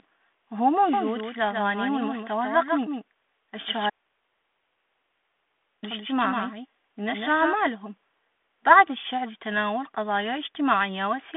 وهو موجود في الاغاني والمحتوى الرقمي الشعراء الاجتماعي لنشر اعمالهم بعد الشعر لتناول قظايا اجتماعية